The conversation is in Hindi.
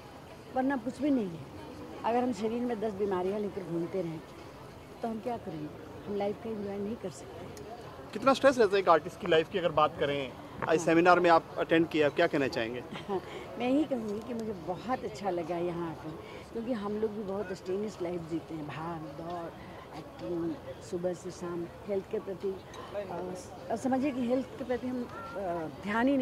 वरना कुछ भी नहीं है अगर हम शरीर में दस बीमारियाँ लेकर घूमते रहें तो हम क्या करेंगे हम लाइफ का इन्जॉय नहीं कर सकते कितना स्ट्रेस रहता है एक आर्टिस्ट की लाइफ की अगर बात करें आज सेमिनार में आप अटेंड किया क्या कहना चाहेंगे मैं यही कहूँगी कि मुझे बहुत अच्छा लगा यहाँ आकर क्योंकि हम लोग भी बहुत स्टेनियस लाइफ जीते हैं भाग दौड़ एक्टिंग सुबह से शाम हेल्थ के प्रति और समझिए कि हेल्थ के प्रति हम ध्यान ही